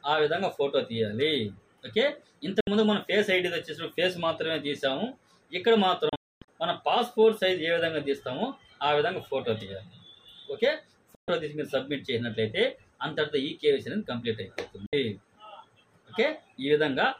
ఆ విధంగా ఫోటో తీయాలి ఓకే ఇంతకుముందు మనం ఫేస్ ఐడి వచ్చేసిన ఫేస్ మాత్రమే తీసాము ఇక్కడ మాత్రం మన పాస్పోర్ట్ సైజ్ ఏ విధంగా తీస్తామో ఆ విధంగా ఫోటో తీయాలి ఓకే ఫోటో తీసి మీరు సబ్మిట్ చేసినట్లయితే అంతటితో ఈ కేవీసీ అనేది కంప్లీట్ అయిపోతుంది ఓకే ఈ విధంగా